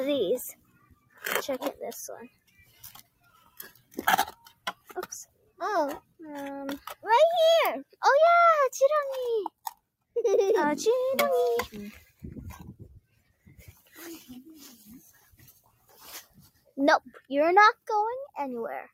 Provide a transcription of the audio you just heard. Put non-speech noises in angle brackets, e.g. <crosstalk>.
these. Check in this one. Oops. Oh. Um, right here. Oh yeah, jirongi. oh, <laughs> uh, jirongi. Nope, you're not going anywhere.